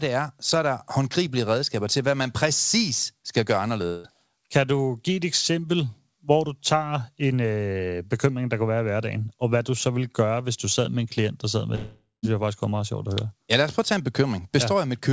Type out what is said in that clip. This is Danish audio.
det er, så er der håndgribelige redskaber til, hvad man præcis skal gøre anderledes. Kan du give et eksempel hvor du tager en øh, bekymring, der kunne være i hverdagen, og hvad du så ville gøre, hvis du sad med en klient, der sad med synes jeg faktisk kommer meget sjovt at høre. Ja, lad os prøve at tage en bekymring. Består ja. jeg med et